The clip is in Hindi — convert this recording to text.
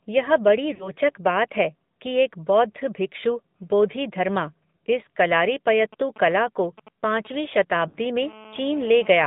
यह बड़ी रोचक बात है कि एक बौद्ध भिक्षु बोधि धर्मा, इस कलारीपयत्तु कला को, पॉंचवीं शताब्दी में, चीन ले गया